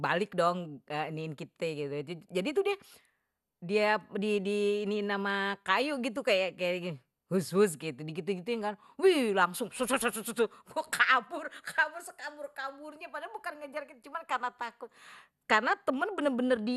balik dong kayak iniin kita gitu jadi itu dia di ini ama kayu gitu. langsung gue kabur sekabur kaburnye, padahal bukan ngejar, cuma karena takut. karena teman benar-benar di